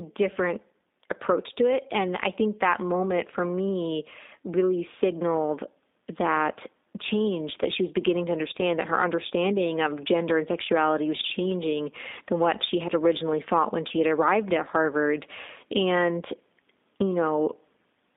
different approach to it. And I think that moment for me really signaled that change that she was beginning to understand that her understanding of gender and sexuality was changing than what she had originally thought when she had arrived at Harvard and you know